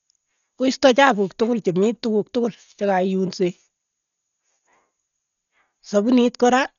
koisto chapuuk tokol che mii tukuk tukul cha kaiyunsee, sapunit kora